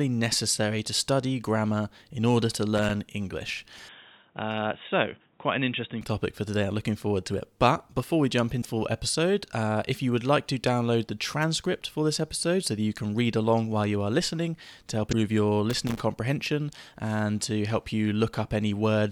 necessary to study grammar in order to learn English? Uh, so, quite an interesting topic for today. I'm looking forward to it. But before we jump into full episode, uh, if you would like to download the transcript for this episode so that you can read along while you are listening to help improve your listening comprehension and to help you look up any words